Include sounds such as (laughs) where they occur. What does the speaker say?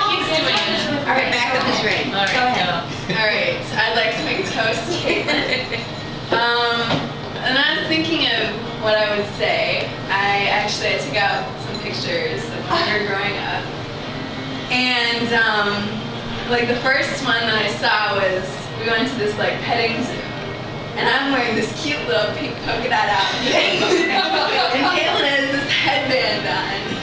this ring. All right, back up this ring. All right, Go ahead. All right, i like to make toast. (laughs) um, and I'm thinking of what I would say. I actually I took out some pictures of when we growing up, and um, like the first one that I saw was we went to this like petting zoo, and I'm wearing this cute little pink polka dot outfit. (laughs) (laughs)